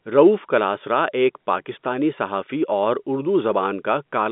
رؤوف کلاسرا ایک پاکستانی صحافی اور اردو زبان کا کالم